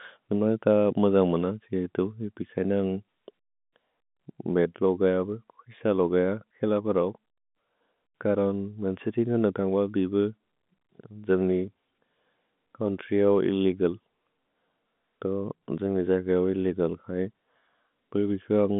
मज मन। ख्विश लोगय्ने खेल बरओ। करन् मन्से तिन न थन्ग्ब बिबे जन्गि चोउन्त्र्य् अव इल्लेगल्। जन्गि जगे अव इल्लेगल् खये। ख्विश लोगय्ने